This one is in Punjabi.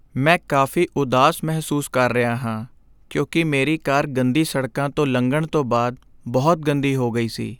ਮੈਂ ਕਾਫ਼ੀ ਉਦਾਸ ਮਹਿਸੂਸ ਕਰ ਰਿਹਾ ਹਾਂ ਕਿਉਂਕਿ ਮੇਰੀ ਕਾਰ ਗੰਦੀ ਸੜਕਾਂ ਤੋਂ ਲੰਘਣ ਤੋਂ ਬਾਅਦ ਬਹੁਤ ਗੰਦੀ ਹੋ ਗਈ ਸੀ।